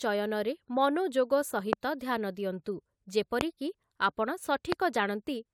ଚୟନରେ ମନୋଯୋଗ ସହିତ ଧ୍ୟାନ ଦିଅନ୍ତୁ, ଯେପରିକି ଆପଣ ସଠିକ ଜାଣନ୍ତି